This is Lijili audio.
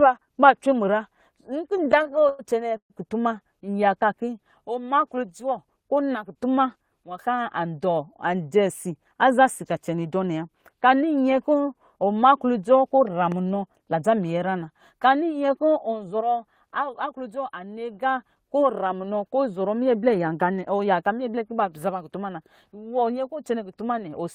ba kɔ ba ma acwe mini yinyra nkɔ cɛnɛ kutuma nyaka kɔ ɔma aklodzi wɔ kɔ ɔ na kutuma nwa kɔ ajɛ aza si kɔ acɛnɛ adɔ nɛwa kani yɛakɔ ɔma aklodzi wɔ kɔ ramunɔ na dza munu kan ni yɛnkɔ ɔma aklodzi wɔ kɔ ɔzɔrɔ minyɛ blɛ yanga munɔ na wɔ nyɛkɔ ɔ cɛnɛ kutuma nɛ osi